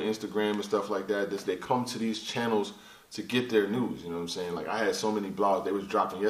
Instagram and stuff like that. They come to these channels to get their news. You know what I'm saying? Like I had so many blogs they was dropping